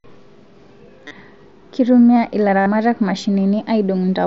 Kitumia ilaramatak mashinini aidong